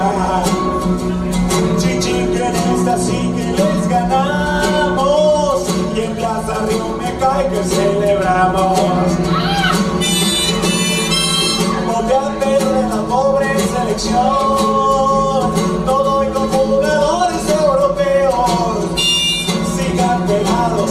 Chichi que en esta sí que les ganamos y en Plaza Río me cae que celebramos. Volví a perder la pobre selección, todo y con jugadores europeos, sigan pegados